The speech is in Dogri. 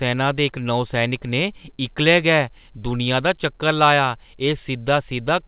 नौसैना दे इक नौसैनिक ने इक्कलै गै दुनिया दा चक्कर लाया। एह् सिद्धा-सिद्धा